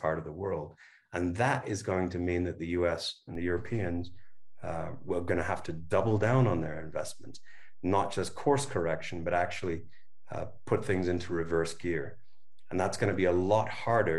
part of the world. And that is going to mean that the US and the Europeans uh, are going to have to double down on their investment, not just course correction, but actually uh, put things into reverse gear. And that's going to be a lot harder